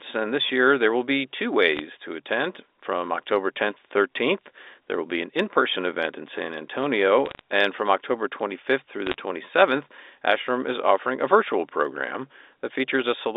and this year there will be two ways to attend. From October 10th 13th, there will be an in person event in San Antonio. And from October 25th through the 27th, ASHRM is offering a virtual program that features a